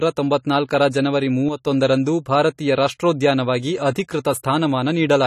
ತೊಂಬತ್ನಾಲ್ಕರ ಜನವರಿ ಮೂವತ್ತೊಂದರಂದು ಭಾರತೀಯ ರಾಷ್ಟ್ರೋದ್ಯಾನವಾಗಿ ಅಧಿಕೃತ ಸ್ಥಾನಮಾನ ನೀಡಲಾಯಿತು.